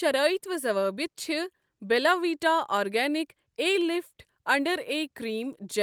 شرٲیط و ضوٲبط چھ Bella Vita organic eye lift under eye cream gel